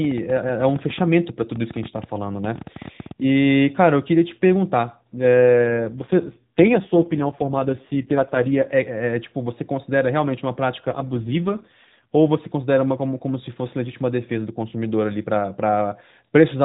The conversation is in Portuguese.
é, é é um fechamento pra tudo isso que a gente tá falando, né? E, cara, eu queria te perguntar, é, você tem a sua opinião formada se pirataria é, é, é, tipo, você considera realmente uma prática abusiva ou você considera uma como, como se fosse legítima defesa do consumidor ali para para preços